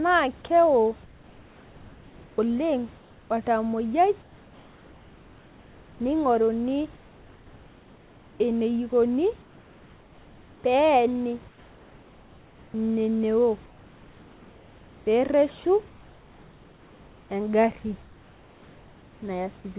tenaa keo oleng oltamoyiai neeni in neo. pee ereshu egari ina naya